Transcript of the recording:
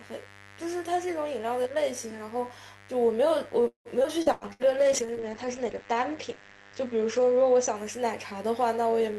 啡，就是它是一种饮料的类型。然后就我没有我没去想这个类型里面它是哪个单品。就比如说，如果我想的是奶茶的话，那我也没